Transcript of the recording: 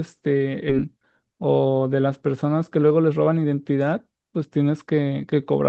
este phishing o de las personas que luego les roban identidad, pues tienes que, que cobrarlo